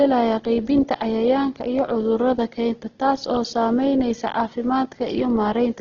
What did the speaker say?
beddelayaa qaybinta cayayaanka iyo cudurrada kaynta, taas oo saamaynaysa caafimaadka iyo maaraynta